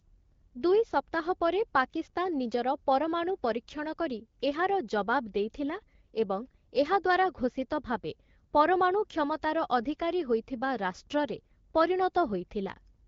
ଦୁଇ ସପ୍ତାହ ପରେ ପାକିସ୍ତାନ ନିଜର ପରମାଣୁ ପରୀକ୍ଷଣ କରି ଏହାର ଜବାବ ଦେଇଥିଲା ଏବଂ ଏହା ଦ୍ୱାରା ଘୋଷିତ ଭାବେ ପରମାଣୁ କ୍ଷମତାର ଅଧିକାରୀ ହୋଇଥିବା ରାଷ୍ଟ୍ରରେ ପରିଣତ ହୋଇଥିଲା